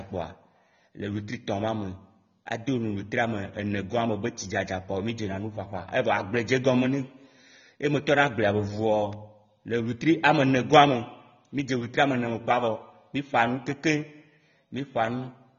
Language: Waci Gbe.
kpoa le wetri tɔ̃ ma me ado nu le wetri amene gɔ̃a me be tsidzadza me kpoa mì dzena nu ƒaƒa, evɔ agble dze egɔme nem, ye metɔna agblea be vuwɔwɔ le wetri amene gɔ̃a me. Mì dze wetru amene me kpoa mì ƒa nu kekem, mì ƒanu,